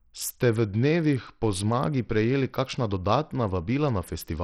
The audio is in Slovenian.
Ste v dnevih po zmagi prejeli kakšna dodatna vabila na festivale?